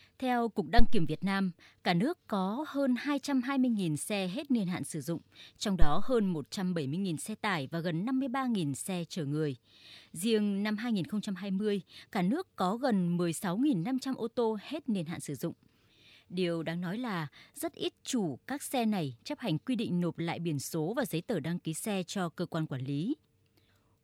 theo Cục Đăng kiểm Việt Nam, cả nước có hơn 220.000 xe hết niên hạn sử dụng, trong đó hơn 170.000 xe tải và gần 53.000 xe chở người. Riêng năm 2020, cả nước có gần 16.500 ô tô hết niên hạn sử dụng. Điều đáng nói là rất ít chủ các xe này chấp hành quy định nộp lại biển số và giấy tờ đăng ký xe cho cơ quan quản lý.